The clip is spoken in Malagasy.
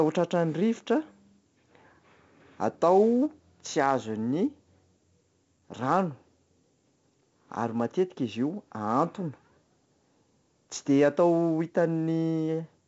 tratran'ny rivotra, atao tsy azon'ny rano ary matetika izy io ahantona, tsy de atao hitan'ny